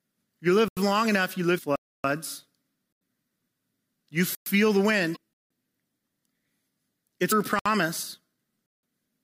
You live long enough, you live floods. You feel the wind. It's promise.